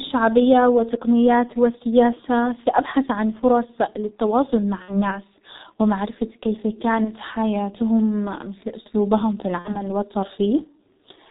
الشعبية والتقنيات والسياسة سابحث عن فرص للتواصل مع الناس ومعرفة كيف كانت حياتهم مسل اسلوبهم في العمل والترفيه.